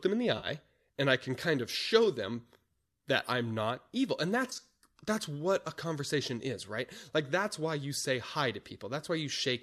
them in the eye and I can kind of show them that I'm not evil. And that's that's what a conversation is, right? Like that's why you say hi to people. That's why you shake